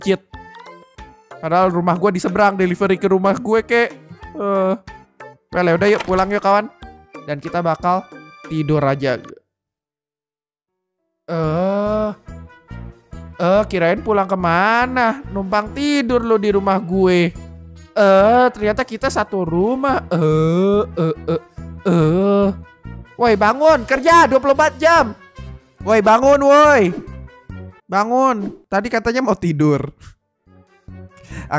Padahal rumah gue di seberang, delivery ke rumah gue ke. Uh, eh. well ya udah yuk pulang yuk kawan. Dan kita bakal tidur aja. Eh, uh, uh, kirain pulang kemana? Numpang tidur lo di rumah gue. Eh, uh, ternyata kita satu rumah. Eh, eh, eh, eh. Woi bangun, kerja 24 jam. Woi bangun, woi. Bangun. Tadi katanya mau tidur. ah